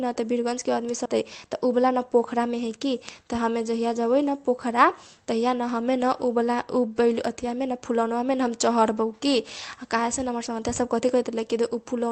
त बिरगंज के अदमी सब चहरतै त उ वाला न पोखरा मे है की त हमे जबइन पोखरा तहिया हमेन उ वाला hesitation फुलवनावामेन जहरबउ की आ काहेसेन हमर संगघतीया सब कथी कहीत रहल किदो उ